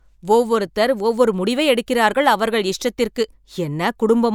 ஒவ்வொருத்தர் ஒவ்வொரு முடிவை எடுக்கிறார்கள். அவர்கள் இஷ்டத்திற்கு என்ன குடும்பமோ